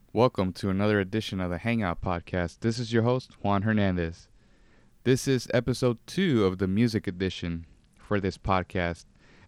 Welcome to another edition of the Hangout Podcast. This is your host, Juan Hernandez. This is episode two of the music edition for this podcast.